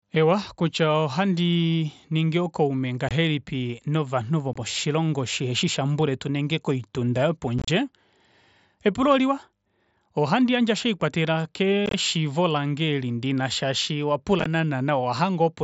Eewa kutya ohandi ningi ookaume ngahelipi novanhu vehefi vomoshilongo shambuletu nenge koitunda yopondje epulo oliwa ohandi yandje shelikwatelela keshivo lange eli ndina shaashi owapula naana nawa owahanga opo